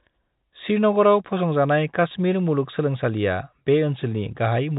श्रीनगरआव फसंजानाय काश्मीर मुलुग सोलोंसालिआ बे ओनसोलनि गाहाय